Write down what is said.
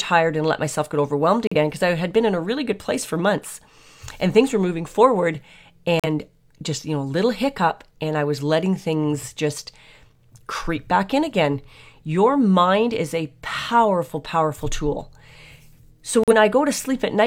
overtired and let myself get overwhelmed again because I had been in a really good place for months. And things were moving forward and just, you know, a little hiccup and I was letting things just creep back in again. Your mind is a powerful, powerful tool. So when I go to sleep at night